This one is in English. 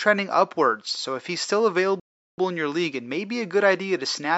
trending upwards, so if he's still available in your league, it may be a good idea to snatch